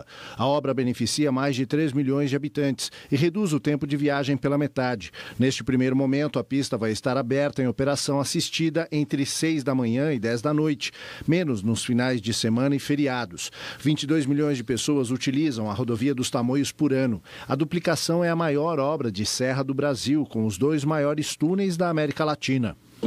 A obra beneficia mais de 3 milhões de habitantes e reduz o tempo de viagem pela metade. Neste primeiro momento, a pista vai estar aberta em operação assistida entre 6 da manhã e 10 da noite, menos nos finais de semana e feriados. 22 milhões de pessoas utilizam a rodovia dos Tamoios por ano. A duplicação é a maior obra de serra do Brasil, com os dois maiores maiores túneis da América Latina.